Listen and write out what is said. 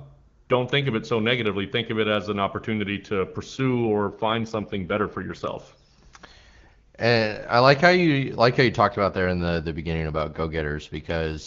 don't think of it so negatively. Think of it as an opportunity to pursue or find something better for yourself. And I like how you like how you talked about there in the the beginning about go getters because